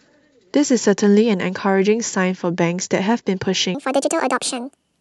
this is certainly an encouraging sign for banks that have been pushing for digital adoption